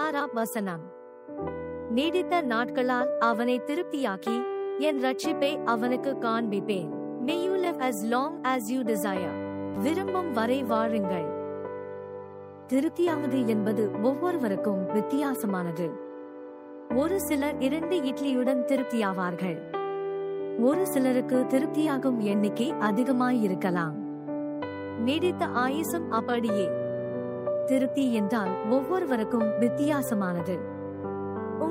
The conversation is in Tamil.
பதினாறாம் வசனம் நீடித்த நாட்களால் அவனை திருப்தியாக்கி என் ரட்சிப்பை அவனுக்கு காண்பிப்பேன் may you live as long as you desire. விரும்பும் வரை வாழுங்கள் திருப்தியாவது என்பது ஒவ்வொருவருக்கும் வித்தியாசமானது ஒரு சிலர் இரண்டு இட்லியுடன் திருப்தியாவார்கள் ஒரு சிலருக்கு திருப்தியாகும் எண்ணிக்கை அதிகமாயிருக்கலாம் நீடித்த ஆயுசம் அப்படியே திருப்தி என்றால் ஒவ்வொருவருக்கும் வித்தியாசமானது